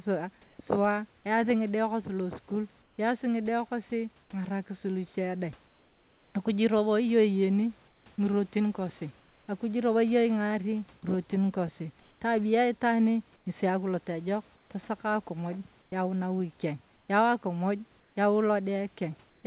ayasi suwa ng’ide kosi losukui, ayasi ng’ide kosi, king’arakis luchedai. Akuj robo, iyong iyeni ng’irotin kosi, akuj robo iyong ing’ari ng’irotin kosi, etabia aitaani ng’eri akilotejok, tasaka akumuj yau nawui keng, yau akumuj yau lode keng,